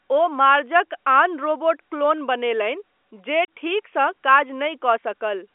ओ मार्जक आन robot clone बनेलनि जे ठीकसँ काज नहि कऽ सकल।